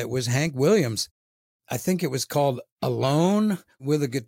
that was Hank Williams. I think it was called Alone with a